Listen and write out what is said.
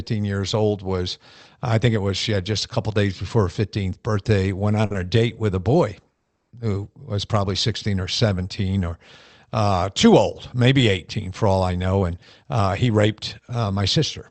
15 years old, was I think it was she had just a couple days before her 15th birthday, went on a date with a boy who was probably 16 or 17 or uh, too old, maybe 18 for all I know. And uh, he raped uh, my sister.